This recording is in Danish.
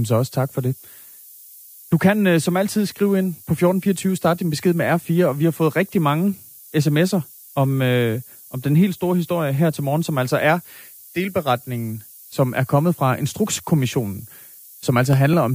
så også tak for det. Du kan øh, som altid skrive ind på 1424, starte din besked med R4, og vi har fået rigtig mange sms'er om, øh, om den helt store historie her til morgen, som altså er delberetningen, som er kommet fra Instrukskommissionen, som altså handler om